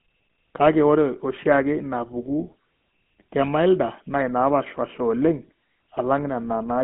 Kake, ore oshiake inaapuku keimilder naa inaapaashipaasha oleng alang' nena